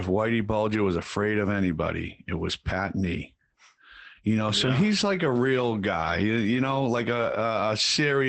Whitey Bulger was afraid of anybody, it was Pat Nee." You know, so yeah. he's like a real guy. You, know, like a, a serious.